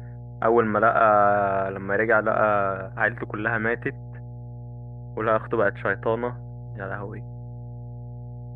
اول ما لقى لما رجع لقى عيلته كلها ماتت ولقى اخته بقت شيطانه يا لهوي